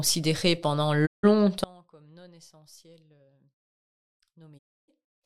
considéré pendant longtemps comme non essentiels euh, nos métiers.